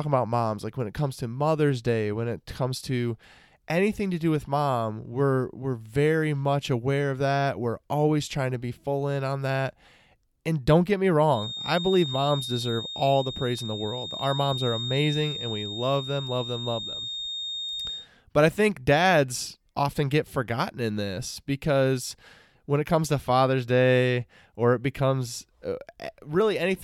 about moms like when it comes to Mother's Day, when it comes to anything to do with mom, we're we're very much aware of that. We're always trying to be full in on that. And don't get me wrong, I believe moms deserve all the praise in the world. Our moms are amazing and we love them, love them, love them. But I think dads often get forgotten in this because when it comes to Father's Day or it becomes uh, really anything